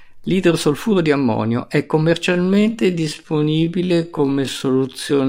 L'idrosolfuro di ammonio è commercialmente disponibile come soluzione